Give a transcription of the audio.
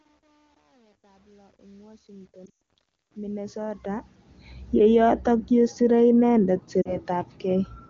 Kitunkei arawet ap lo ing Washington, Minnesota ye yotok ye sire inendet siret ap kei.